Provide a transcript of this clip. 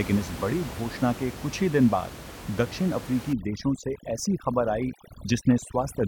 लेकिन इस बड़ी घोषणा के कुछ ही दिन बाद दक्षिण अफ्रीकी देशों से ऐसी खबर आई जिसने स्वास्थ्य